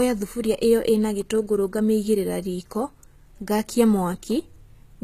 thuburia ĩo ĩna gĩtũngũrũ ngamĩigĩrĩra riko, ngakia mwaki,